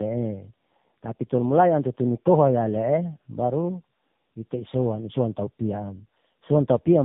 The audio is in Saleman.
papitolu ulaiam hutunikohaiale baru ite'i soa nisoan tau piaam soan tau piam